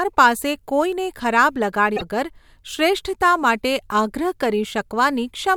પાસે કોઈને ખરાબ લગાડ્યા વગર શ્રેષ્ઠતા માટે આગ્રહ કરી શકવાની